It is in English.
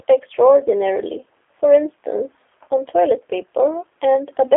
extraordinarily, for instance on toilet paper and a